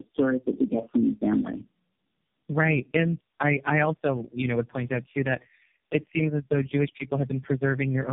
stories that you get from your family. Right. And I, I also, you know, would point out too that it seems as though Jewish people have been preserving their